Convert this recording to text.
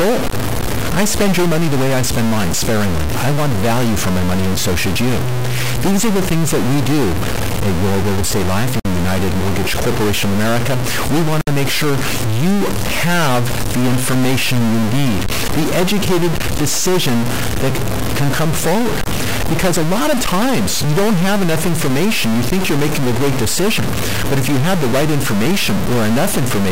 goal. I spend your money the way I spend mine, sparingly. I want value for my money, and so should you. These are the things that we do at Your Real Estate Life and United Mortgage Corporation of America. We want to make sure you have the information you need, the educated decision can come forward. Because a lot of times you don't have enough information. You think you're making a great decision. But if you had the right information or enough information,